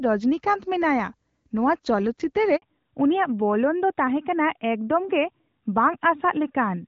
ᱨᱚᱡᱚᱱᱤᱠᱟᱱᱛᱚ ᱢᱮᱱᱟᱭᱟ ᱾ ᱱᱚᱣᱟ ᱪᱚᱞᱚᱛ ᱪᱤᱛᱟᱹᱨ ᱨᱮ ᱩᱱᱤᱭᱟᱜ ᱵᱚᱞᱚᱱ ᱫᱚ ᱛᱟᱦᱮᱸᱠᱟᱱᱟ ᱮᱠᱫᱚᱢ ᱜᱮ ᱵᱟᱝ ᱟᱥᱟᱜ ᱞᱮᱠᱟᱱ ᱾